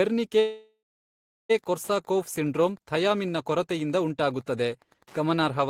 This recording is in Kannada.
ವೆರ್ನಿಕೆ ಕೊರ್ಸಾಕೋಫ್ ಸಿಂಡ್ರೋಮ್ ಥಯಾಮಿನ್ನ ಕೊರತೆಯಿಂದ ಉಂಟಾಗುತ್ತದೆ, ಗಮನಾರ್ಹವಾಗಿ